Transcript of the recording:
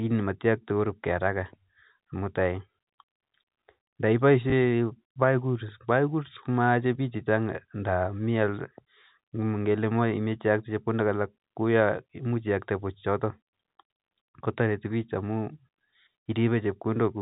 akoi koit elipu anan ipaishe buy goods till komatile chi key akotoreti piich